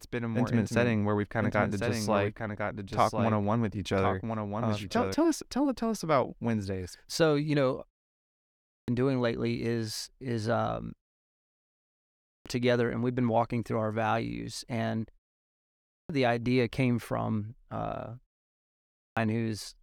been a more intimate intimate setting where we've kind of gotten to just like talk one-on-one with each other uh, sure. Tell tell us tell tell us about Wednesdays. So you know been doing lately is is um, together and we've been walking through our values and of the idea came from uh, mine who's